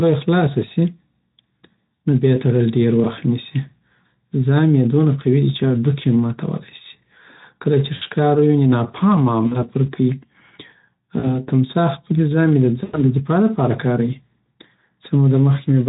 خلاسه سی، نو بیا یې تړل ډېروخت نسی ژامې‌یې دونه قوي دی، چي هډوکي هم ماتولای سي کله چي ښکار وویني، ناپامه حمله پر کیی تمساح خپل ژامې‌ د د دپا دپاره کاریی څه موده مخکی می